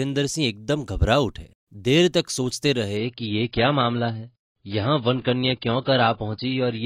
वीरेंद्र सिंह एकदम घबरा उठे देर तक सोचते रहे कि ये क्या मामला है यहाँ वन कन्या क्यों कर आ पहुंची और